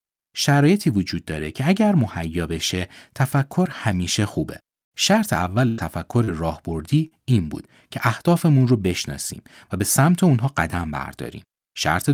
شرایطی وجود داره که اگر مهیا بشه تفکر همیشه خوبه. شرط اول تفکر راهبردی این بود که اهدافمون رو بشناسیم و به سمت اونها قدم برداریم. شرط